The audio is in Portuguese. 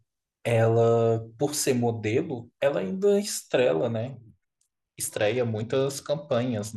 ela, por ser modelo, ela ainda estrela, né? Estreia muitas campanhas,